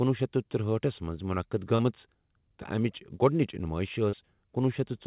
کُنۄہ شیتھ ترٗہأٹھ منٛز منعقد گٔمٕژ تہٕ امیٕچ گۄڈٕنِچ نمائش ٲس کُنۄہ شیتھ